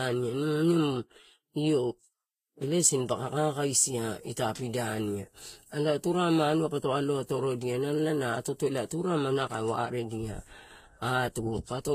pidani ai, ma nimu io blesin paka kakaisia ita pidaniai elae turarema anua pato aloatorodia nalo elae na atoato kae waredia atugu kae toru